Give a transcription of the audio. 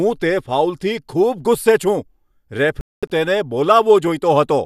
હું તે ફાઉલથી ખૂબ ગુસ્સે છું! રેફરીએ તેને બોલાવવો જોઈતો હતો.